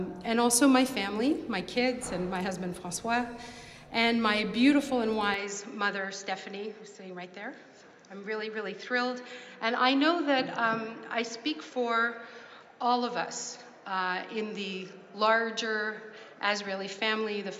and also my family, my kids, and my husband Francois, and my beautiful and wise mother, Stephanie, who's sitting right there. I'm really, really thrilled. And I know that um, I speak for all of us uh, in the larger Azrieli family, the